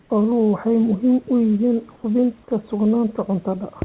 Xooluhu waxay muhiim u yihiin hubinta sugnaanta cuntada.